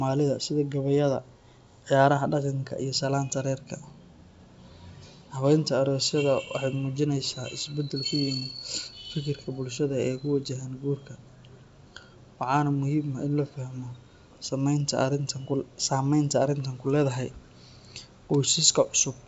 somaalida iyo daqanka gaweyada lagu yaqane, hawenta arosyaada waxee mujineysaa isbaadal weyn kujirka bulshaada ee ku wajahan gurka waxana muhiim ah in la faahmo samenta arinta qurux kuledhahay qoysiska cusub